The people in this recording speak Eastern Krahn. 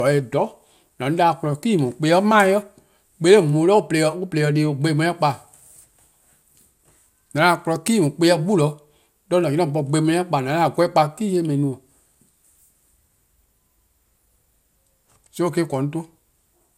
torne-dih-eh :dhororn' :mor :on 'de kpon key :daa dih kpa-ih 'de 'mae 'i kpa-ih 'de nae' an plo-dih-a deh+ 'o, gbe-a mu 'de :kpa. :mor 'da kpon key :daa dih kpa-ih 'de 'an-a' 'nynor bo 'o gbe-a mu-ih 'de :kpa. :mor 'da 'gweh kpe key 'o eh mu-eh no. So eh-: :korn 'on 'torn.